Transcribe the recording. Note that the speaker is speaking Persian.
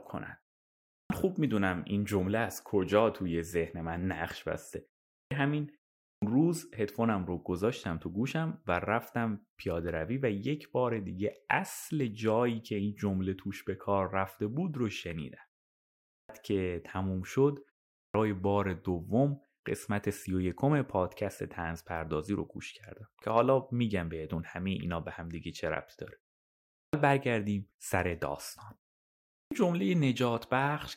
کند خوب میدونم این جمله از کجا توی ذهن من نقش بسته همین اون روز هدفونم رو گذاشتم تو گوشم و رفتم پیاده روی و یک بار دیگه اصل جایی که این جمله توش به کار رفته بود رو شنیدم بعد که تموم شد برای بار دوم قسمت سی و یکم پادکست تنز پردازی رو گوش کردم که حالا میگم بهتون همه اینا به هم دیگه چه ربطی داره برگردیم سر داستان جمله نجات بخش